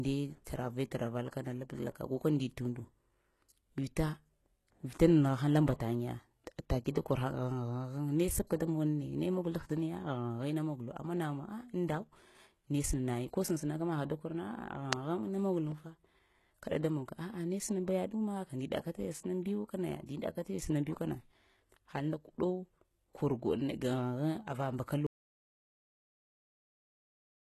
unde tareve taravaf al kanana lablaka guka ndiɗ to undu vita-vita nan-nagha hən laŋ mbatayiya to take da kor həŋ aghŋ-aghŋ ne sabka da mone ne mogl ahdini agh-agh inna mogəlo amma namuwa ba ah indaw ne sənaŋ nayiŋ ko səŋ-sənaka ma ha da korna a'a aghŋ-agh inna monulu fa kaɗa da mogka nane sənaŋb yaɗu ah ndiɗa ka taya ba sənaŋ biwo ka naya. Vita ndida ka sənaŋbiw ka naya haka ɗow kor gwaɗ nda kagha agh ava mbaka lu